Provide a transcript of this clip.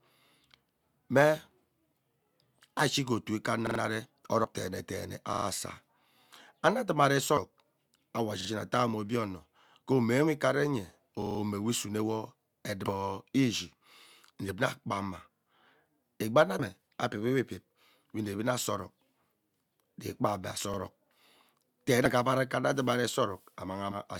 mme ashike ano aree orok teene asa anadum are isarok awo ashin ate awo mme obie ono ke omewe ikerehe omowe isunewo edubu ishin inep uma akpana egbi anadume abibiwe ibib we enevi ana asa orok ruekpame asa orok deene aghabara ike anadume ari isaa orok amang ama